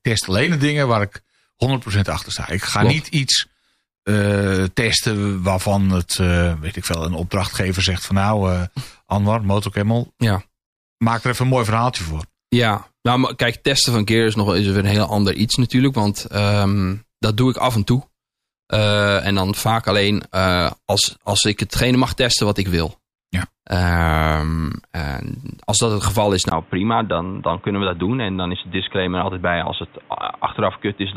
test alleen de dingen waar ik 100% achter sta. Ik ga niet iets eh, testen waarvan het, eh, weet ik veel, een opdrachtgever zegt van nou, eh, Anwar, Motorcamel, ja. maak er even een mooi verhaaltje voor. Ja, nou maar kijk, testen van keer is nog is weer een heel ander iets natuurlijk, want ehm, dat doe ik af en toe. en dan vaak alleen als, als ik hetgene mag testen wat ik wil. Ja. Ehm, als dat het geval is, nou prima, dan, dan kunnen we dat doen. En dan is de disclaimer altijd bij, als het achteraf kut is,